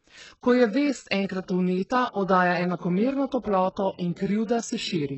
Ko je vest enkrat vneta, oddaja enakomerno toploto in krivda se širi.